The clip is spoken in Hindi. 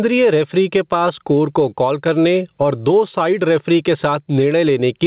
केंद्रीय रेफ़री के पास स्कोर को कॉल करने और दो साइड रेफ़री के साथ निर्णय लेने की